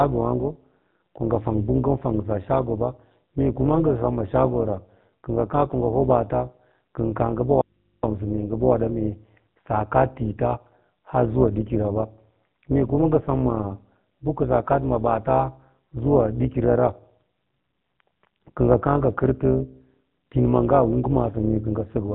sagowa ko ngɚ fang bɚ ngɚn fawgsa sagoɓa, mee kuma ngɚ sem ma sagora, kɚ ngɚ kàà ko ngɚ hoo ɓaata ɚn kàà ngɚ ɓɚ pamsɚ mee ngɚ bɚ weɗa mee saa kad aitita har zuwa dikiraba mee kuma ngɚ sem ma bɚ kɚ saa kad ma ɓaata zawa dikin na, kɚ ngɚ kàà ngɚ kɚrtɚ ainima’ngaa u ngɚ ma’asɚ mee kɚ ngɚ sɚk’wa,